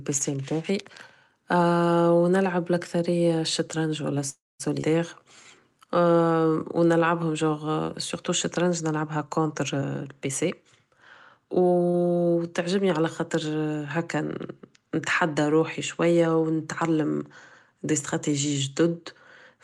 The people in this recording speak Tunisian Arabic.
pc متاعي و نلعب الاكثرية شطرنج ولا سوليدار و نلعبهم جور surtout شطرنج نلعبها كونطر pc و تعجبني على خاطر هكا نتحدى روحي شوية و نتعلم des stratégies جدد